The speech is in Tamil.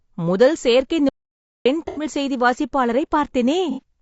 முதல் செயற்கை பெண் தமிழ் செய்தி வாசிப்பாளரை பார்த்தேனே..